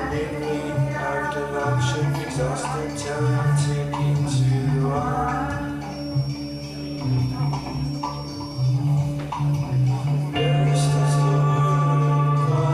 just in time